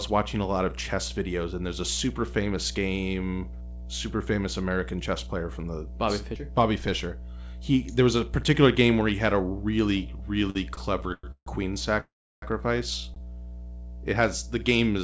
was watching a lot of chess videos, and there's a super famous game, super famous American chess player from the Bobby Fischer. Bobby Fischer. He there was a particular game where he had a really really clever queen sacrifice it has the game